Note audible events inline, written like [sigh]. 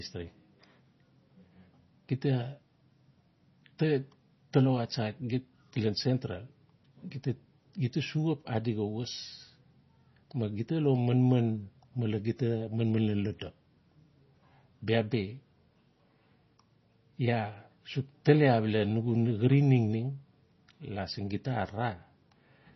districk. Gita [unintelligible] talawa tsa ian sentral gita suk xap adi xa was. ma gita lo manman malen gita lo manman ian lodo. Bia bi iaa suk tali abala nugu xarim ningning la siin gita ararar,